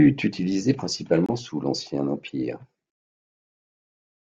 utilisée principalement sous l'Ancien Empire.